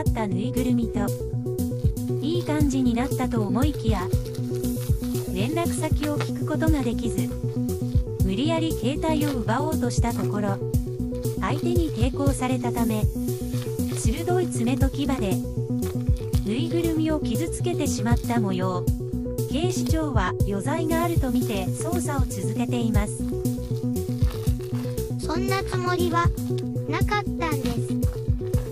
ったぬいぐるみといい感じになったと思いきや連絡先を聞くことができず無理やり携帯を奪おうとしたところ相手に抵抗されたため鋭い爪と牙で、ぬいぐるみを傷つけてしまった模様。警視庁は余罪があるとみて捜査を続けていますそんなつもりはなかったんです